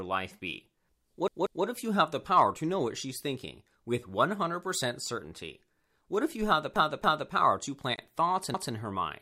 life be? What if you have the power to know what she's thinking with 100% certainty? What if you have the power to plant thoughts in her mind